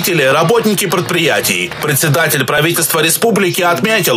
работники предприятий. Председатель правительства республики отметил,